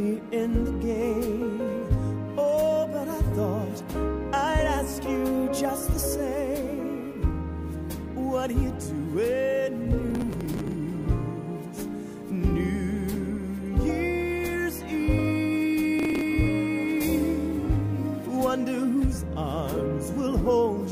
in the game. Oh, but I thought I'd ask you just the same. What are you doing? hold